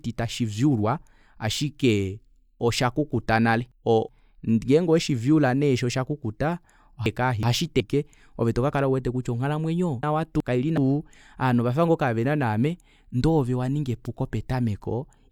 tashifyulwa ashike osha kukukuta nale ngeenge oweshifyula nee shoo oshakukuta ohashiteka aashike ove tokakala uwete kutya onghalamwenyo kaili nawa tuu ovanhu ovafa ngoo vehena naame ndee oove waninga epuko petameko